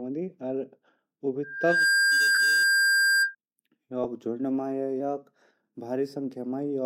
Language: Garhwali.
हूंदी। ऊ भी जब ऊ झुंड मा या भारी संख्या मा